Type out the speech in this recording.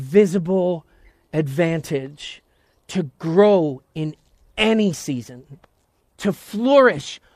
invisible advantage to grow in any season, to flourish